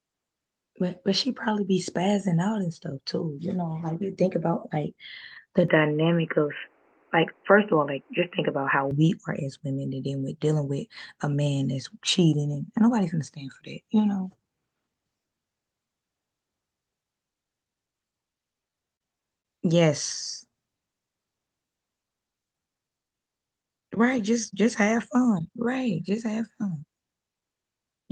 But but she probably be spazzing out and stuff too. You know, like you think about like the dynamic of like first of all, like just think about how we are as women and then we're dealing with a man that's cheating and, and nobody's gonna stand for that, you know. Yes. Right, just just have fun. Right, just have fun.